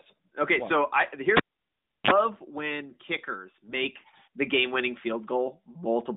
Okay, Why? so I here's love when kickers make the game-winning field goal multiple